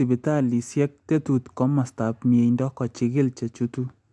sibitaalisyek tetuut komostaab myeindo kochilchi chechuutu